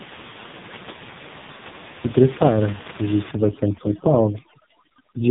Se prepara, que a gente- você vai estar em São Paulo. De